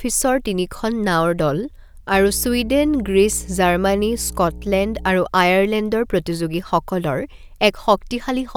গোল্ডফিছৰ তিনিখন নাওৰ দল আৰু ছুইডেন, গ্ৰীচ, জাৰ্মানী, স্কটলেণ্ড আৰু আয়াৰলেণ্ডৰ প্ৰতিযোগীসকলৰ এক শক্তিশালী